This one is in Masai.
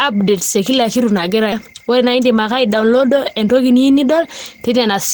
updates e kila kitu nagira ore naai iindim ake aidownloada entoki niyieu nidol ketii nena